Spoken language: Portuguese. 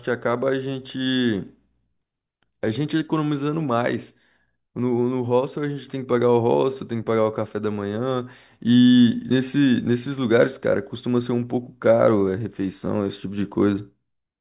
que acaba a gente a gente economizando mais. No, no hostel a gente tem que pagar o hostel, tem que pagar o café da manhã. E nesse, nesses lugares, cara, costuma ser um pouco caro a refeição, esse tipo de coisa.